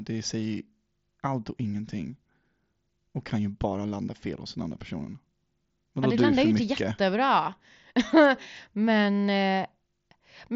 Det säger allt och ingenting. Och kan ju bara landa fel hos den andra personen. Vadå, ja, det landar ju inte jättebra. men, eh,